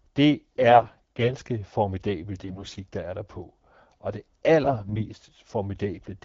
Det er ganske formidabelt, det musik, der er der på. Og det allermest formidable,